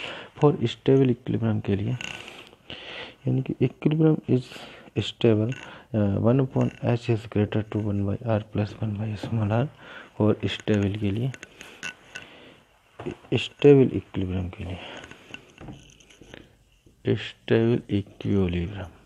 for stable equilibrium के लिए यानी कि equilibrium is stable one upon H is greater to one by are plus one by small R और stable के लिए स्टेबल इक्विलिब्रियम के लिए स्टेबल इक्विलिब्रियम